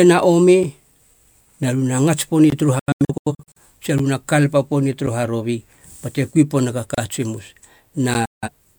ena omi na liu na ngats poni turu hamioko tsi aliu na kalapa poni turu harobi bate kui ponig a ka tsimus. Na